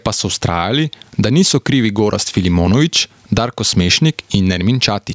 pa so vztrajali, da niso krivi Gorazd Filimonović, Darko Smešnik in Nermin Ćatić.